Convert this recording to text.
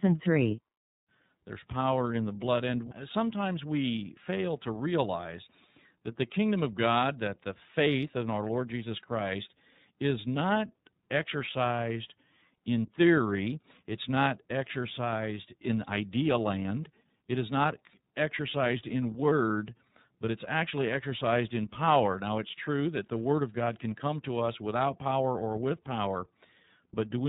2003. There's power in the blood, and sometimes we fail to realize that the kingdom of God, that the faith in our Lord Jesus Christ, is not exercised in theory, it's not exercised in idea land, it is not exercised in word, but it's actually exercised in power. Now, it's true that the Word of God can come to us without power or with power, but do we,